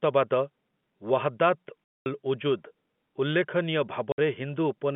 ମତବାଦ 'ୱାହଦାତ୍ ଅଲ୍ ଉଜୁଦ୍' ଉଲ୍ଲେଖନୀୟ ଭାବରେ ହିନ୍ଦୁ